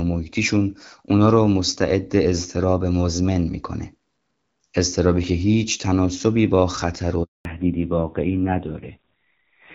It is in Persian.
و محیطیشون اونا رو مستعد اضطراب مزمن میکنه. استرابی که هیچ تناسبی با خطر و تهدیدی واقعی نداره